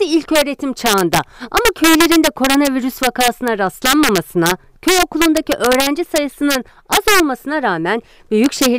ilk öğretim çağında ama köylerinde koronavirüs vakasına rastlanmamasına, köy okulundaki öğrenci sayısının az olmasına rağmen büyük